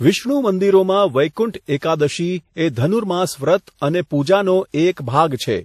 વિષ્ણુ મંદિરોમાં, વૈકુંઠ એકાદશી એ ધનુર્માસ વ્રત અને પૂજાનો એક ભાગ છે.